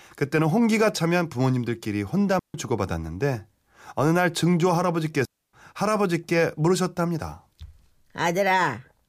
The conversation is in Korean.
그때는 홍기가 차면 부모님들끼리 혼담을 주고받았는데 어느 날 증조 할아버지께서 할아버지께 물으셨답니다. 아들아,